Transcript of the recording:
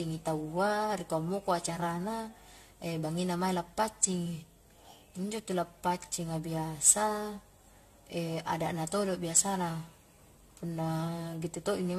tau a ri kua muko acarana bangina mae lappaccing i, injo tu lappaccing a biasa, adatna todo biasana, punna gitte to inni